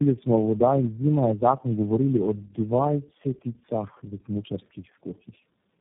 smo v oddaji Zima je zakon govorili o dvajseticah v smučarskih skokih.